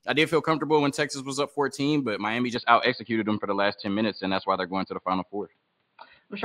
I did feel comfortable when Texas was up 14, but Miami just out executed them for the last 10 minutes. And that's why they're going to the final four. I'm sure